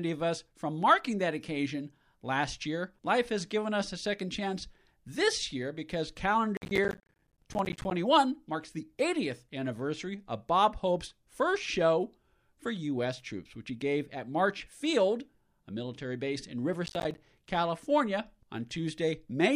of us from marking that occasion last year. Life has given us a second chance this year because calendar year 2021 marks the 80th anniversary of Bob Hope's first show for U.S. troops, which he gave at March Field, a military base in Riverside, California, on Tuesday, May